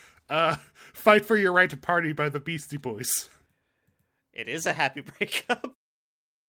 Uh Fight for Your Right to Party by the Beastie Boys. It is a happy breakup. I